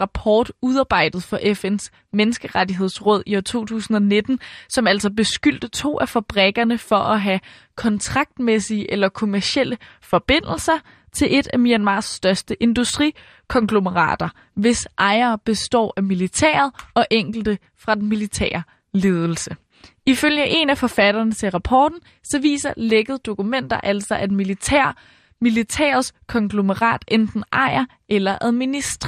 rapport udarbejdet for FN's Menneskerettighedsråd i år 2019, som altså beskyldte to af fabrikkerne for at have kontraktmæssige eller kommercielle forbindelser til et af Myanmars største industri, konglomerater, hvis ejere består af militæret og enkelte fra den militære ledelse. Ifølge en af forfatterne til rapporten, så viser lækkede dokumenter altså, at militær, militærets konglomerat enten ejer eller administrerer